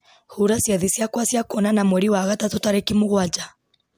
hura ciathĩ ciakwa cia kwonana mweri wa gatatũ tarĩki mũgwanja